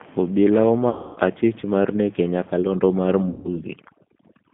Obila omako achich mar nek e Nyakalondo mar Mowzey